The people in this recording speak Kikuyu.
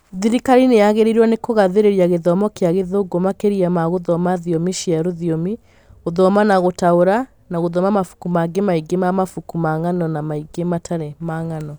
Thirikari nĩ yagĩrĩirwo nĩ kũgathĩrĩria gĩthomo kĩa Gĩthũngũ makĩria ma gũthoma thiomi cia rũthiomi, gũthoma na gũtaũra, na gũthoma mabuku mangĩ maingĩ ma mabuku ma ng'ano na mangĩ matarĩ ma ng'ano.